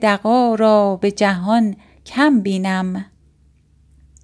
دقا را به جهان کم بینم